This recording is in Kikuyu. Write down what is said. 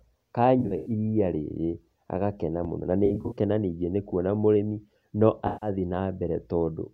Kanyua iria rĩrĩ gagakena mũno, na nĩngũkena mũno nĩkuona mũrĩmi no arathiĩ nambere nĩ tondũ